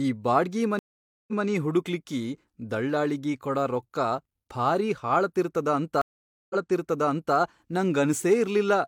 ಈ ಬಾಡ್ಗಿ ಮನಿ ಹುಡಕ್ಲಿಕ್ಕಿ ದಳ್ಳಾಳಿಗಿ ಕೊಡ ರೊಕ್ಕ ಭಾರೀ ಹಾಳತಿರತದ ಅಂತ ನಂಗನಸೇ ಇರ್ಲಿಲ್ಲ,